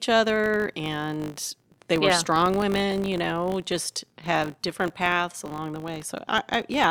other. And they were yeah. strong women, you know, just have different paths along the way. So, I, I, yeah,